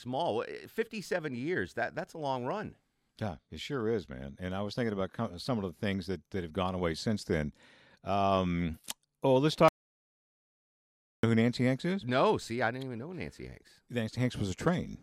Mall. Eh, Fifty seven years. That that's a long run. Yeah, it sure is, man. And I was thinking about some of the things that that have gone away since then. Um, Oh, well, let's talk know who Nancy Hanks is? No, see, I didn't even know Nancy Hanks. Nancy Hanks was a train.